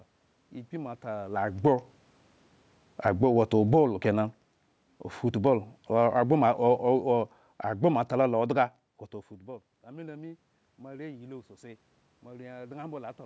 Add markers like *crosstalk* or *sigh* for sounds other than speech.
*hesitation* ekpe moata lagbbroh. agbroh wato ball kena football. agbroh mo o-oh a agbroh mota lola odhga watofoot ball amilo amilo mi moare yilo sose moarahwin dnahmbolatalo